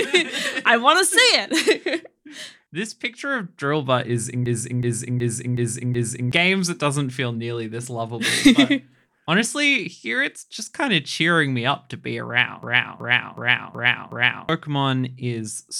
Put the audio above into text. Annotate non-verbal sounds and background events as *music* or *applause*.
*laughs* I want to see it. This picture of Drillbur is games, it doesn't feel nearly this lovable. But *laughs* honestly, here it's just kind of cheering me up to be around. Pokemon is